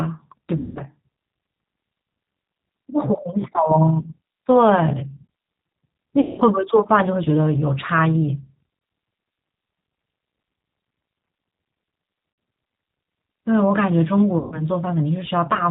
对不对？那火很小哦。对，那会不会做饭就会觉得有差异？对，我感觉中国做饭肯定是需要大